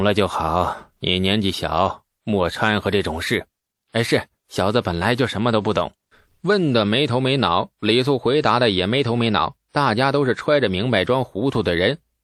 了就好。你年纪小，莫掺和这种事。哎，是，小子本来就什么都不懂，问的没头没脑，李素回答的也没头没脑，大家都是揣着明白装糊涂的人。